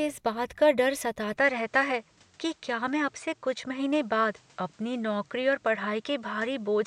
इस बात का डर सताता रहता है कि क्या मैं अब से कुछ महीने बाद अपनी नौकरी और पढ़ाई के भारी बोझ